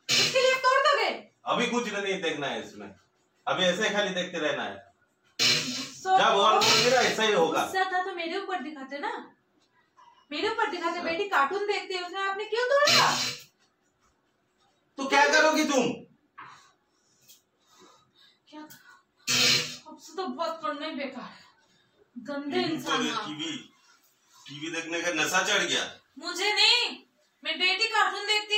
इसके लिए तोड़ दोगे अभी कुछ नहीं देखना है इसमें अभी ऐसे खाली देखते रहना है जब और मेरा तो ऐसा ही होगा गुस्सा था तो मेरे ऊपर दिखाते ना मेरे ऊपर दिखाते बेटी कार्टून देखते है उसने आपने क्यों तोड़ा तो क्या करोगी तुम आपसे तो बहुत करना ही बेकार है गंदे इंसान टीवी टीवी देखने का नशा चढ़ गया मुझे नहीं मैं बेटी कार्टून देखती